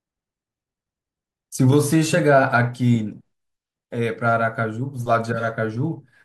Se você chegar aqui É para Aracaju, os lados de Aracaju,